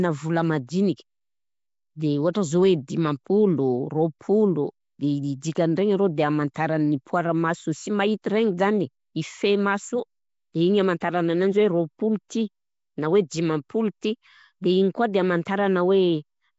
vola madiniky, de ôhatra zao hoe dimampolo, roapolo, de i dikan'regny arô de amantaran'ny poara maso, sy mahita regny zany e, i fe maso io, de igny amantarany ananjy hoe roapolo ty na hoe dimampolo ty, de igny koà de amantarana hoe